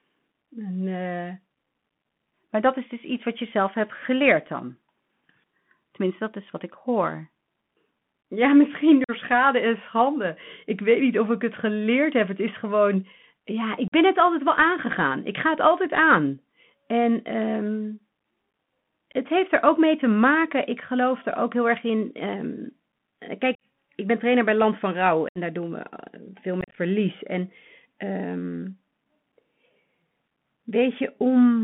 Eh, maar dat is dus iets wat je zelf hebt geleerd dan? Tenminste, dat is wat ik hoor. Ja, misschien door schade en schande. Ik weet niet of ik het geleerd heb. Het is gewoon, ja, ik ben het altijd wel aangegaan. Ik ga het altijd aan. En ehm, het heeft er ook mee te maken. Ik geloof er ook heel erg in. Ehm, kijk, ik ben trainer bij Land van Rouw en daar doen we eh, veel met verlies. En ehm, Weet je, om,